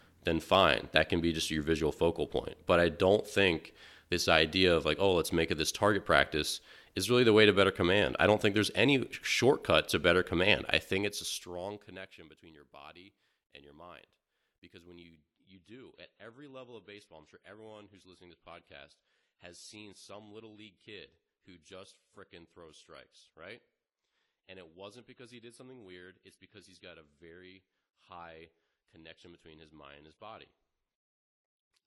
then fine. That can be just your visual focal point. But I don't think this idea of like, oh, let's make it this target practice is really the way to better command. I don't think there's any shortcut to better command. I think it's a strong connection between your body and your mind. Because when you you do at every level of baseball, I'm sure everyone who's listening to this podcast has seen some little league kid who just fricking throws strikes, right? And it wasn't because he did something weird, it's because he's got a very high connection between his mind and his body.